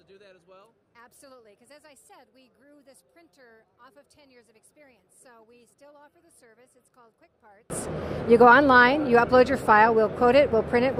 do that as well? Absolutely, because as I said, we grew this printer off of 10 years of experience. So we still offer the service. It's called Quickparts. You go online, you upload your file, we'll quote it, we'll print it, we'll